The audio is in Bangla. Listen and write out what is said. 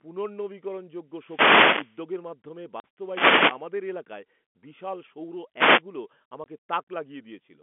পুনর্নবীকরণযোগ্য শক্তি উদ্যোগের মাধ্যমে বাস্তবায়িত আমাদের এলাকায় বিশাল সৌর অ্যারেগুলো আমাকে তাক লাগিয়ে দিয়েছিল।